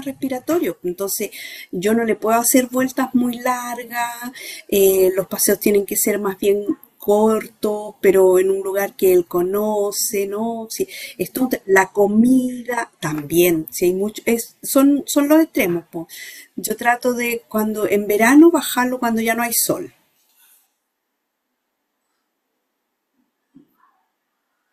respiratorios, entonces yo no le puedo hacer vueltas muy largas, eh, los paseos tienen que ser más bien cortos, pero en un lugar que él conoce, ¿no? Sí, esto, la comida también, si hay mucho, es, son, son los extremos, po. Yo trato de cuando en verano bajarlo cuando ya no hay sol.